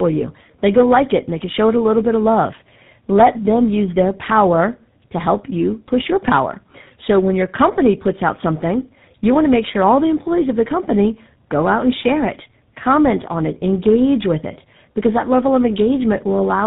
for you. They go like it and they can show it a little bit of love. Let them use their power to help you push your power. So when your company puts out something, you want to make sure all the employees of the company go out and share it, comment on it, engage with it, because that level of engagement will allow